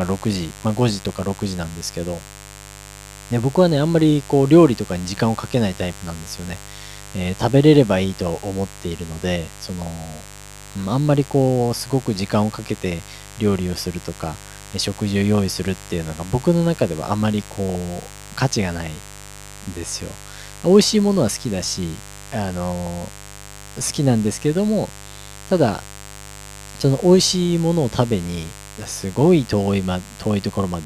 6時、まあ、5時とか6時なんですけど、僕はね、あんまりこう料理とかに時間をかけないタイプなんですよね。えー、食べれればいいと思っているので、その、あんまりこう、すごく時間をかけて料理をするとか、食事を用意するっていうのが僕の中ではあまりこう、価値がないんですよ。美味しいものは好きだし、あの、好きなんですけれども、ただ、その美味しいものを食べに、すごい遠い、ま、遠いところまで